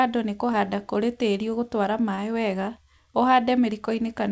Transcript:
nĩ kũhanda kũrĩ tĩĩri ũgũtwara maĩ wega, ũhande mĩriko-inĩ kana